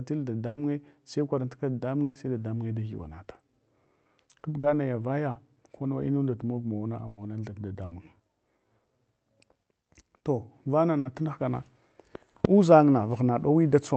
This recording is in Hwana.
tunda dadamunye sai kwankwa tdadamunye dadamunye dahyuwanta kabga naya vaya konuwe munda tu mog mawana amawan tha tu dadamun. To vanana tunighkana vdʒangna vaghna ɗowi datsom